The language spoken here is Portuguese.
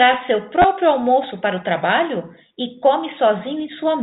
traz seu próprio almoço para o trabalho? e come sozinho em sua